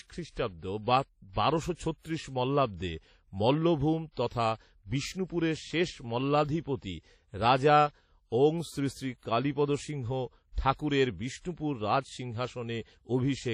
খ্রিষ্টাব্দ বা বারোশো ছত্রিশ মল্লাব্দে মল্লভূম তথা বিষ্ণুপুরের শেষ মল্লাধিপতি রাজা ওঁ শ্রীশ্রী কালিপদ সিংহ ঠাকুরের বিষ্ণুপুর রাজসিংহাসনে অভিষেক